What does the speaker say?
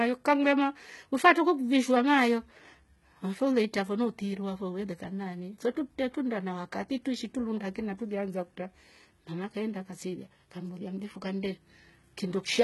mayukambe mema mfatu kuvishwa mayo huufu ngeita vono utirwa vo weileka nane sotu ntetunda na wakati tushi turunda ndake nartulianza kuta na makeenda kasilia kamlolia mlifu kamde kimndokshaa